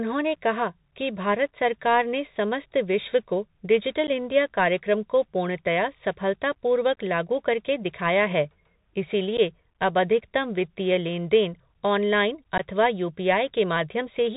उन्होंने कहा कि भारत सरकार ने समस्त विश्व को डिजिटल इण्डिया कार्यक्रम को पूर्णतया सफ़लतापूर्वक लागू करके दिखाया है, इसीलिए अब अधिकतम वित्तीय लेन देन ऑनलाईन अथवा यू पी आई के माध्यम से ही